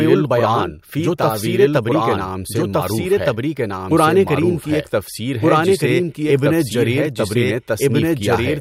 البيان فِي تأويلِ القرآن جو تفسیرِ طَبری کے نام سے معروف ہے، قرآن کریم کی ایک تفسیر ہے جسے ابن جریر